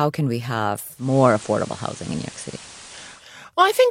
can we have more affordable housing in New York City? Well, I think the